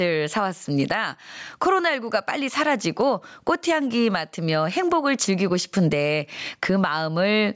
사왔습니다. 코로나19가 빨리 사라지고 꽃향기 맡으며 행복을 즐기고 싶은데 그 마음을